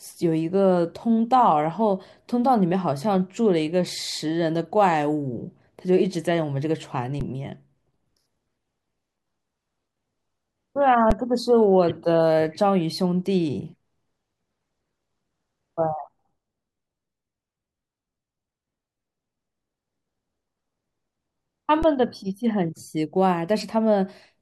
有一个通道，然后通道里面好像住了一个食人的怪物，它就一直在我们这个船里面。对啊，这个是我的章鱼兄弟。他们的脾气很奇怪，但是他们